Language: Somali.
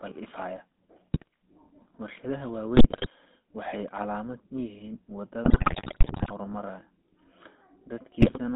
ifaya. Warshadaha waaweyn waxay calaamad u yihiin waddan horumaraya, dadkiisana